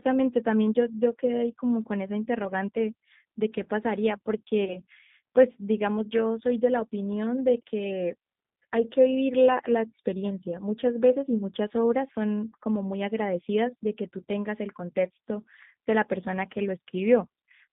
justamente también yo, yo quedé ahí como con esa interrogante de qué pasaría, porque pues digamos yo soy de la opinión de que Hay que vivir la, la experiencia. Muchas veces y muchas obras son como muy agradecidas de que tú tengas el contexto de la persona que lo escribió.